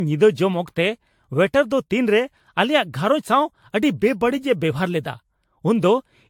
ᱧᱤᱫᱟᱹ ᱡᱚᱢ ᱚᱠᱛᱚ ᱳᱭᱮᱴᱟᱨ ᱫᱚ ᱛᱤᱱᱨᱮ ᱟᱞᱮᱭᱟᱜ ᱜᱷᱟᱨᱚᱸᱡᱽ ᱥᱟᱶ ᱟᱹᱰᱤ ᱵᱮᱵᱟᱹᱲᱤᱡᱼᱮ ᱵᱮᱵᱚᱦᱟᱨ ᱞᱮᱫᱟ ᱩᱱᱫᱚ